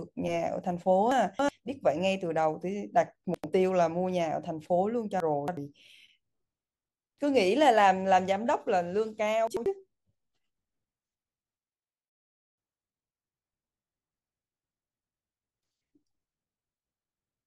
nhà ở thành phố á. biết vậy ngay từ đầu tôi đặt mục tiêu là mua nhà ở thành phố luôn cho rồi cứ nghĩ là làm làm giám đốc là lương cao chứ